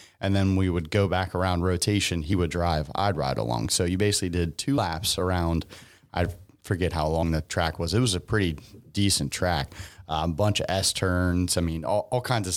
And then we would go back around rotation. He would drive, I'd ride along. So you basically did two laps around, I forget how long the track was. It was a pretty decent track, a um, bunch of S turns. I mean, all, all kinds of